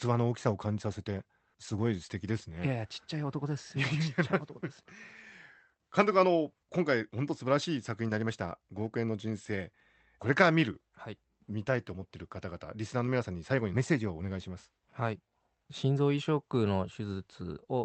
の大きさを感じさせてすごい素敵ですね。いやいやちっちゃい男ですよ。ちっちゃい男です。監督あの今回本当素晴らしい作品になりました5億円の人生これから見る、はい、見たいと思ってる方々リスナーの皆さんに最後にメッセージをお願いしますはい心臓移植の手術を